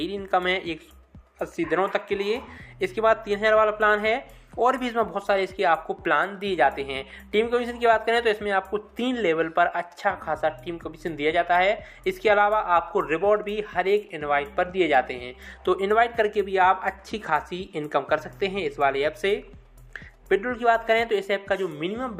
daily income है एक अस्सी दिनों तक के लिए इसके बाद तीन हज़ार वाला प्लान है और भी इसमें बहुत सारे इसके आपको प्लान दिए जाते हैं टीम कमीशन की बात करें तो इसमें आपको तीन लेवल पर अच्छा खासा टीम कमीशन दिया जाता है इसके अलावा आपको रिवॉर्ड भी हर एक इन्वाइट पर दिए जाते हैं तो इन्वाइट करके भी आप अच्छी खासी इनकम कर सकते हैं इस वाले ऐप से विड्रॉल की बात करें तो इस ऐप का जो मिनिमम